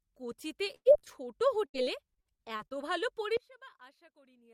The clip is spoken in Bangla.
কোচিতে এই ছোট হোটেলে এত ভাল পরিষেবা আশা করিনি আমি!